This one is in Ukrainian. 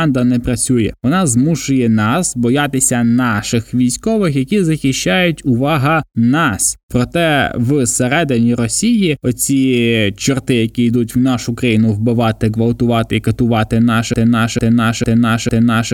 не працює. Вона змушує нас боятися наших військових, які захищають увага нас. Проте всередині Росії оці чорти, які йдуть в нашу країну вбивати, гвалтувати і катувати наших